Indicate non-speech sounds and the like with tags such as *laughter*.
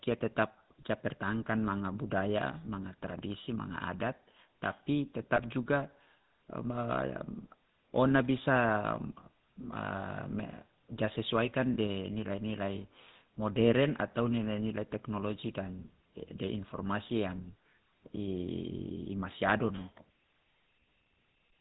kia tetap ja pertahankan manga budaya, manga tradisi, manga adat, tapi tetap juga *hesitation* ona bisa *hesitation* ja sesuaikan de nilai nilai modern atau nilai nilai teknologi dan i- informasi yang *hesitation* masi adono.